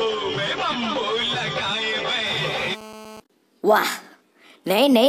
वाह नहीं नहीं